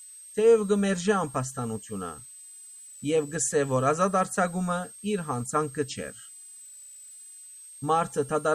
թեև գմերժի անփաստանությունը եւ գսե, որ ազատ արձակումը իր հանցանքը չէր։ Մարտը